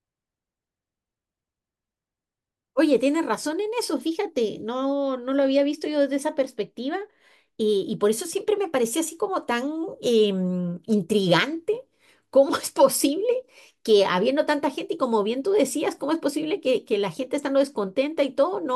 Oye, tienes razón en eso, fíjate, no, no lo había visto yo desde esa perspectiva y, y por eso siempre me parecía así como tan em, intrigante, cómo es posible que habiendo tanta gente y como bien tú decías, cómo es posible que, que la gente estando descontenta y todo